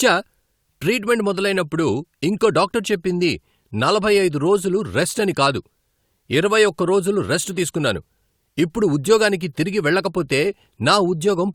Treatment మొదలైనప్పుడు ఇంకో doctor చెప్పింది నలభై ఐదు రోజులు రెస్ట్ అని కాదు. ఇరవై ఒక్క రోజులు రెస్ట్ తీసుకున్నాను, ఇప్పుడు ఉద్యోగానికి తిరిగి వెళ్లకపోతే నా ఉద్యోగం